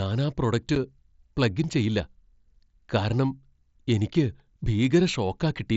ഞാൻ ആ product plug in ചെയ്യില്ല, കാരണം എനിക്ക് ഭീകര ഷോക്കാ കിട്ടീത്.